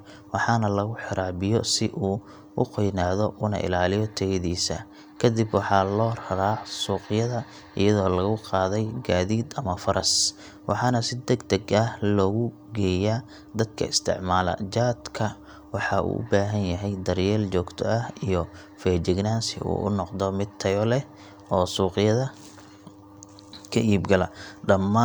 waxaana lagu xiraa biyo si uu u qoynaado una ilaaliyo tayadiisa. Ka dib waxaa loo raraa suuqyada iyadoo lagu qaaday gaadiid ama faras, waxaana si degdeg ah loogu geeyaa dadka isticmaala. Jaadka wuxuu u baahan yahay daryeel joogto ah iyo feejignaan si uu u noqdo mid tayo leh oo suuqyada ka iibgala. Dhammaan